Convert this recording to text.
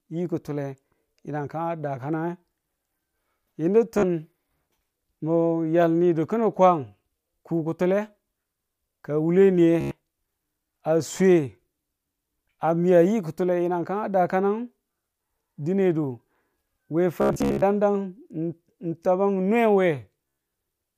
yi kutule yinang kan a dakane. yinu tin mu yal nidu ki̱nin kwan ku kutule, ka wule niye a swe a miya yi kutule yinang kan a dakanan dinedu we fanti dang dang ng ng tama ng nwe we,